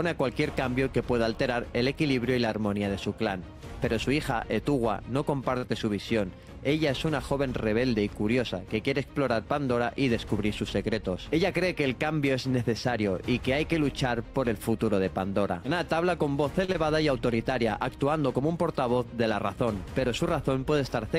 a cualquier cambio que pueda alterar el equilibrio y la armonía de su clan pero su hija, Etuwa, no comparte su visión. Ella es una joven rebelde y curiosa que quiere explorar Pandora y descubrir sus secretos. Ella cree que el cambio es necesario y que hay que luchar por el futuro de Pandora. Kanat habla con voz elevada y autoritaria, actuando como un portavoz de la razón, pero su razón puede estar